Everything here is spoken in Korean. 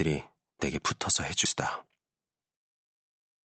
내게 붙어서 해주고 것이다.